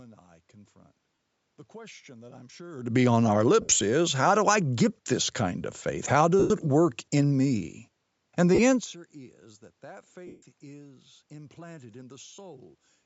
and I confront. The question that I'm sure to be on our lips is how do I get this kind of faith? How does it work in me? And the answer is that that faith is implanted in the soul.